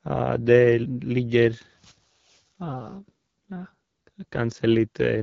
Det ligger, ja, kanskje litt